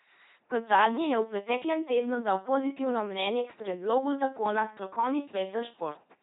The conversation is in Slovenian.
Kot zadnji je v preteklem tednu dal pozitivno mnenje k predlogu zakona strokovni svet za šport.